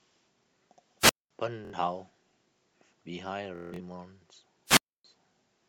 Png Tao behind Ramon's house